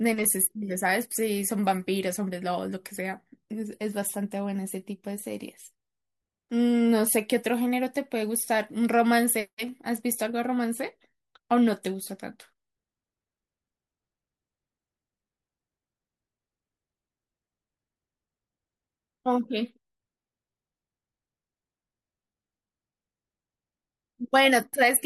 de ese estilo, ¿sabes? Si son vampiros, hombres lobos, lo que sea. Es, es bastante bueno ese tipo de series. Mm, No sé qué otro género te puede gustar. Un romance. ¿Has visto algo de romance? ¿O no te gusta tanto? Ok. Bueno, sabes